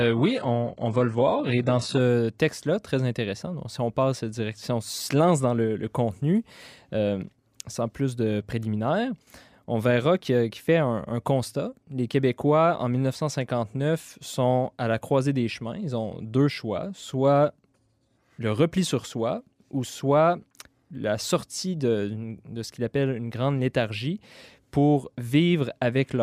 Euh, oui, on, va le voir. Et dans ce texte-là, très intéressant, donc, si on passe direction, si on se lance dans le, contenu, euh, sans plus de préliminaires, on verra qu'il fait un, un, constat. Les Québécois, en 1959, sont à la croisée des chemins. Ils ont deux choix, soit le repli sur soi ou soit la sortie de, ce qu'il appelle une grande léthargie pour vivre avec